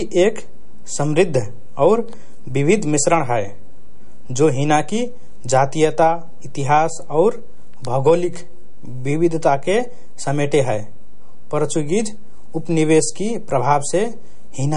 एक समृद्ध और विविध मिश्रण हए, जो हिनाकि जातीयता, इतिहास और भौगोलिक विविधताके समेटे हए । पोर्चुगिज उपनिवेशकि प्रभावसे